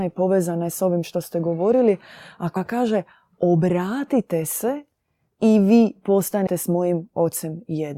i povezana je s ovim što ste govorili, a koja kaže obratite se i vi postanite s mojim ocem jedno.